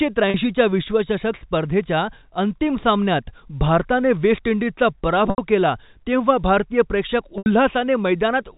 त्र्याऐंशीच्या विश्वचषक स्पर्धेच्या अंतिम सामन्यात भारताने वेस्ट इंडिजचा पराभव केला तेव्हा भारतीय प्रेक्षक उल्हासाने मैदानात